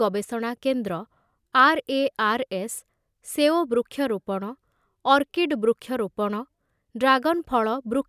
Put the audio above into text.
ଗବେଷଣା କେନ୍ଦ୍ର, ଆର୍‌ଏଆର୍‌ଏସ୍, ସେଓ ବୃକ୍ଷରୋପଣ, ଅର୍କିଡ୍ ବୃକ୍ଷରୋପଣ, ଡ୍ରାଗନ୍ ଫଳ